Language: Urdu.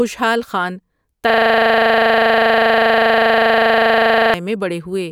خوشحال خان سائے میں بڑے ہوئے ۔